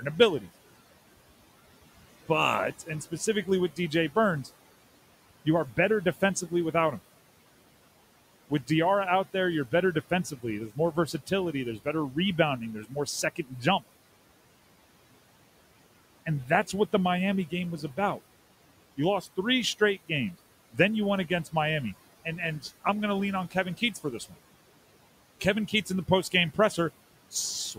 abilities. But, and specifically with DJ Burns, you are better defensively without him with Diarra out there, you're better defensively. There's more versatility. There's better rebounding. There's more second jump. And that's what the Miami game was about. You lost three straight games. Then you won against Miami. And and I'm going to lean on Kevin Keatts for this one. Kevin Keatts in the post-game presser switched